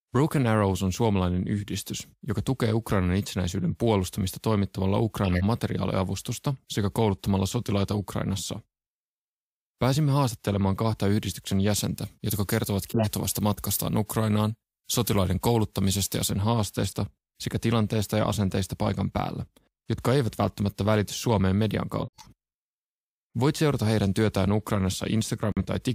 Broken Arrows on suomalainen yhdistys, joka tukee Ukrainan itsenäisyyden puolustamista toimittamalla Ukrainan materiaaliavustusta sekä kouluttamalla sotilaita Ukrainassa. Pääsimme haastattelemaan kahta yhdistyksen jäsentä, jotka kertovat kiehtovasta matkastaan Ukrainaan, sotilaiden kouluttamisesta ja sen haasteista sekä tilanteista ja asenteista paikan päällä, jotka eivät välttämättä välity Suomeen median kautta. Voit seurata heidän työtään Ukrainassa Instagramin tai